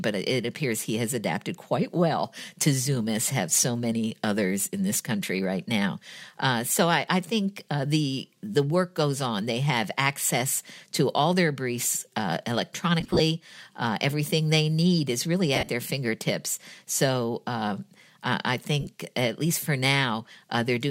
But it, appears he has adapted quite well to Zoom, as have so many others in this country right now. Uh, so I, I think uh, the the work goes on. They have access to all their briefs uh, electronically. Uh, everything they need is really at their fingertips. So uh, uh, I think, at least for now, uh, they're doing